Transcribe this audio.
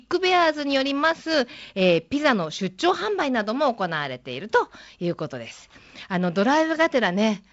ッグベアーズによります、えー、ピザの出張販売なども行われているということです。あの、ドライブがてらね、